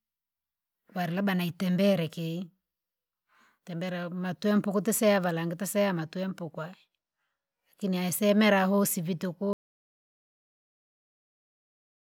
Ware labda na itembere kii, tembere matwempe ukutise valangi teseye amatwempu kwai. Lakini aisemera vosi vituku